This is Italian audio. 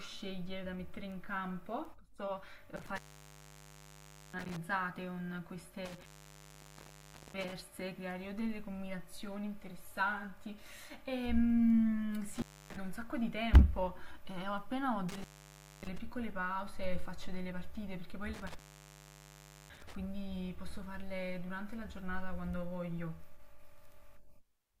scegliere da mettere in campo. Posso eh, personalizzate con queste diverse, creare io delle combinazioni interessanti. E, mm, sì, un sacco di tempo. Eh, ho appena ho piccole pause, faccio delle partite perché poi le quindi posso farle durante la giornata quando voglio.